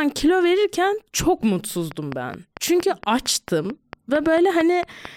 kilo verirken çok mutsuzdum ben. Çünkü açtım ve böyle hani